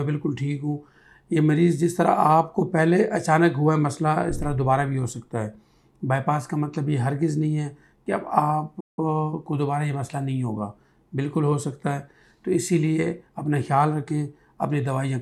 بالکل ٹھیک ہوں یہ مریض جس طرح آپ کو پہلے اچانک ہوا ہے مسئلہ اس طرح دوبارہ بھی ہو سکتا ہے بائی پاس کا مطلب یہ ہرگز نہیں ہے کہ اب آپ uh, کو دوبارہ یہ مسئلہ نہیں ہوگا بالکل ہو سکتا ہے تو اسی لیے اپنا خیال رکھیں اپنی دوائیاں